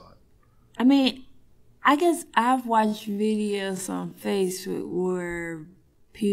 it? I mean, I guess I've watched videos on Facebook where